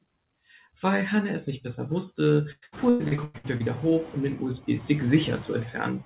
Weil Hanna es nicht besser wusste, fuhr sie den Computer wieder hoch, um den USB-Stick sicher zu entfernen.